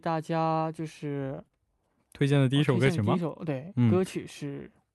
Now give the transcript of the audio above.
大家就是推荐的第一首歌，曲吗？第一首对歌曲是。